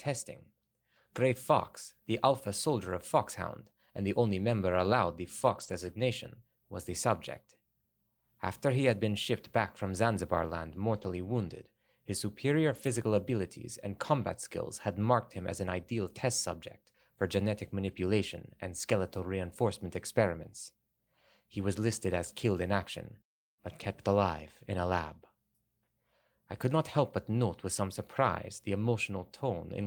testing. Gray Fox, the alpha soldier of Foxhound, and the only member allowed the Fox designation, was the subject. After he had been shipped back from Zanzibar land mortally wounded, his superior physical abilities and combat skills had marked him as an ideal test subject for genetic manipulation and skeletal reinforcement experiments. He was listed as killed in action, but kept alive in a lab. I could not help but note with some surprise the emotional tone in